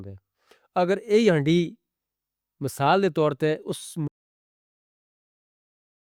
آندہ ہے۔ اگر یہی ہانڈی مثال دے طور پر اس